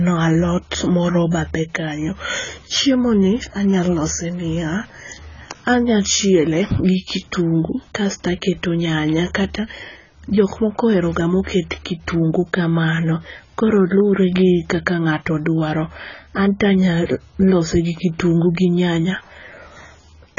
alot moro ebathe kanyo. Chiemoni anyalo lose niya, anya chiele gi kitungu kasto aketo nyanya kata ka jok moko ohero ga moket kitungu kamani koro luwore gi kaka ng'ato dwaro. Anto anyalo lose gi kitungu gi nyanya